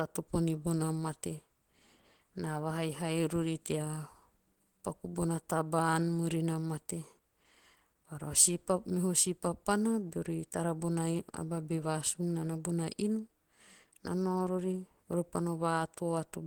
matatopo nibona mate. Bara si meho si papana beori tara bona imba aba be vasun nana bona inu. na nao rori ore pa no va ato'ato